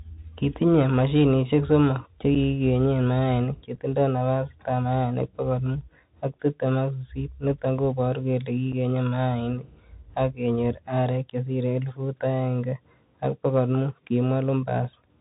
Kitinye mashinishek somok che "kigenyen mayai, chetindo napasitab mayainik bogol mut ak tibtem ak sisit, niton koboru kele kigenye mayainik ak kenyor arek chesire elfut aenge ak bogol mut,''kimwa Lumbasi.